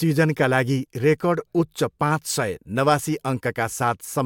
सिजनका लागि रेकर्ड उच्च पाँच सय, नवासी अङ्कका साथ